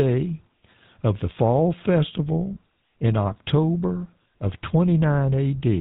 day of the fall festival in October of 29 AD.